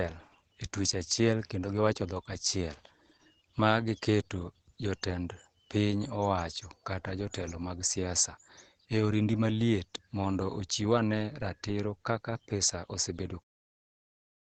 e twech achiel kendo giwacho dhok achiel ma giketo jotend piny owacho kata jotelo mag siasa. E orindi maliet mondo ochiw ane ratiro kaka pesa ose bedo ka tiyo,